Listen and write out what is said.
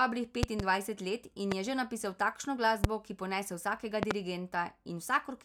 dobrih petindvajset let in je že napisal takšno glasbo, ki ponese vsakega dirigenta in vsak